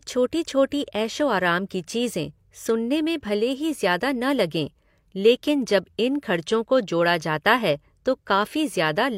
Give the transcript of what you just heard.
छोटी छोटी ऐशो आराम की चीज़ें सुनने में भले ही ज़्यादा न लगें लेकिन जब इन खर्चों को जोड़ा जाता है तो काफी ज्यादा